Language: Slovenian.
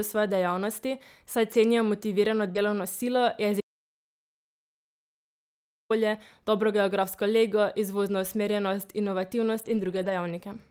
svoje dejavnosti, saj cenijo motivirano delovno silo, jezikovne okolje, dobro geografsko lego, izvozno usmerjenost, inovativnost in druge dejavnike.